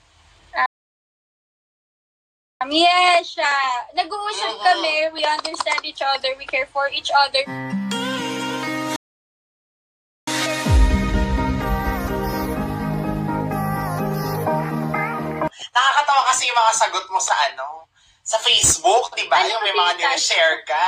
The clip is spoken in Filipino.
Um, yeah, siya. Nag-uusap mm-hmm. kami, we understand each other, we care for each other. Nakakatawa kasi yung mga sagot mo sa ano, sa Facebook, di ba? yung may mga nila-share ka.